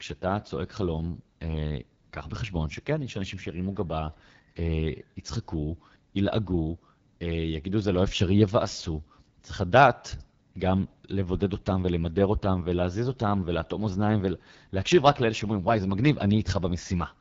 כשאתה צועק חלום, אה, קח בחשבון שכן, יש אנשים שירימו גבה, יצחקו, ילעגו, יגידו זה לא אפשרי, יבאסו. צריך לדעת גם לבודד אותם ולמדר אותם ולהזיז אותם ולאטום אוזניים ולהקשיב רק לאלה שאומרים, וואי, זה מגניב, אני איתך במשימה.